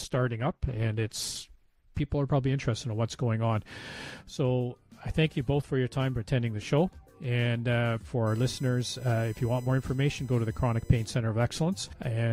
starting up, and it's people are probably interested in what's going on. So I thank you both for your time for attending the show. And uh, for our listeners, uh, if you want more information, go to the Chronic Pain Center of Excellence. And